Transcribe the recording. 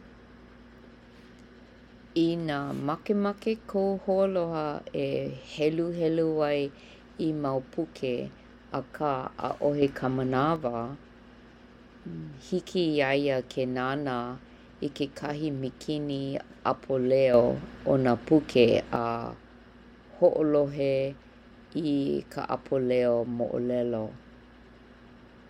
Inā makemake kou hoāloha e heluhelu ai i mau puke akā 'a'ohe ka manawa, hiki iā ia ke nānā la i kehahi mikini 'apo leo o nā puke a ho'olohe i ka 'apo leo mo'olelo.